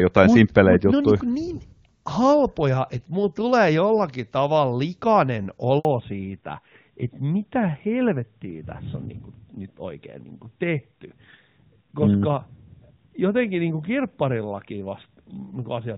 jotain mut, simppeleitä mut juttuja. Ne on niin, niin halpoja, että mulla tulee jollakin tavalla likainen olo siitä, että mitä helvettiä tässä on niinku nyt oikein niinku tehty. Koska mm jotenkin niin kuin kirpparillakin vasta, niin kuin asiat